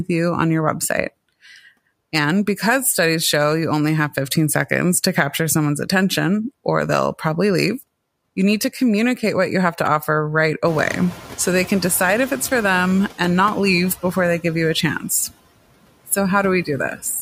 with you on your website. And because studies show you only have 15 seconds to capture someone's attention, or they'll probably leave, you need to communicate what you have to offer right away so they can decide if it's for them and not leave before they give you a chance. So, how do we do this?